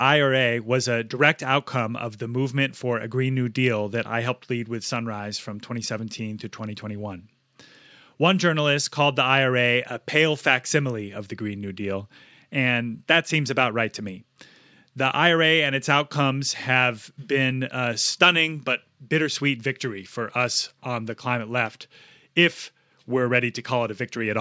IRA, was a direct outcome of the movement for a Green New Deal that I helped lead with Sunrise from 2017 to 2021. One journalist called the IRA a pale facsimile of the Green New Deal, and that seems about right to me. The IRA and its outcomes have been a stunning but bittersweet victory for us on the climate left, if we're ready to call it a victory at